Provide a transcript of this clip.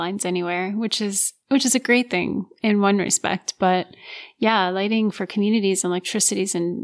lines anywhere, which is which is a great thing in one respect, but yeah, lighting for communities and electricities in